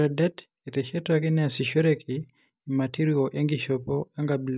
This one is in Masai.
det, oteshetuaki neasishoreki imatirio enkishopo enkabila